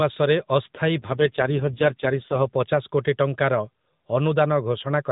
ତ୍ରୈମାସରେ ଅସ୍ଥାୟୀ ଭାବେ ଚାରିହଜାର ଚାରିଶହ ପଚାଶ କୋଟି ଟଙ୍କାର ଅନୁଦାନ ଘୋଷଣା